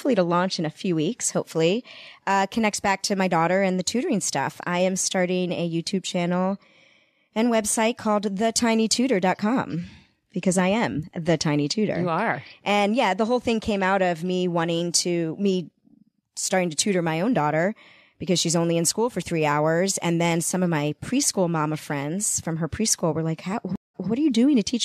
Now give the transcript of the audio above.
to launch in a few weeks, hopefully, uh, connects back to my daughter and the tutoring stuff. I am starting a YouTube channel and website called thetinytutor.com because I am the tiny tutor. You are. And yeah, the whole thing came out of me wanting to, me starting to tutor my own daughter because she's only in school for three hours. And then some of my preschool mama friends from her preschool were like, what are you doing to teach